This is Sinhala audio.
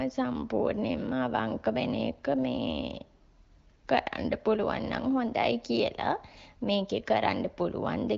සම්පූර්ණයෙන්ම අවංක වෙන එක කරන්න පුළුවන් නම් හොඳයි කියලා. මේකේ කරන්ඩ පුළුවන් ද